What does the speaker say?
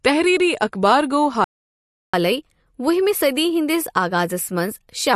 تحریٖری اخبار گو حالٕے وُہ ہِمہِ صٔدی ہِنٛدِس آغازس منٛز